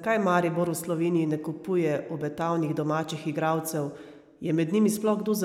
Zakaj Maribor v Sloveniji ne kupuje obetavnih domačih igralcev, je med njimi sploh kdo